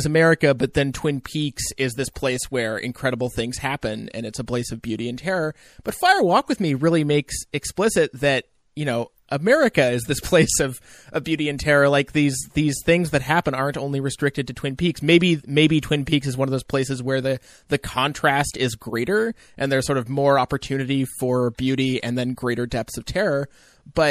America, but then Twin Peaks is this place where incredible things happen and it's a place of beauty and terror. But Fire Walk with Me really makes explicit that you know America is this place of, of beauty and terror. Like these these things that happen aren't only restricted to Twin Peaks. Maybe maybe Twin Peaks is one of those places where the the contrast is greater and there's sort of more opportunity for beauty and then greater depths of terror. But